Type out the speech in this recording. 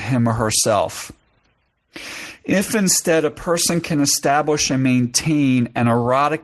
him or herself. If instead a person can establish and maintain an erotic